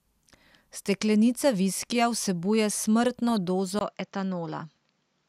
Steklenica viskija vsebuje smrtno dozo etanola.